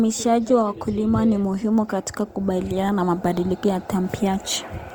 Uhamasishaji wa wakulima ni muhimu katika kukabiliana na mabadiliko ya tabianchi.